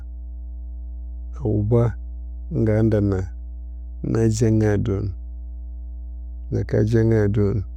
a huba ngga da naa na janga dərən naka janga dərən